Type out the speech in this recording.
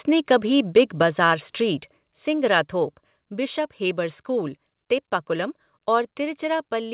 जिसने कभी big bazaar street, Singarathope, bishop Heber school, Teppakulam और तिरुचिराप्पल्ली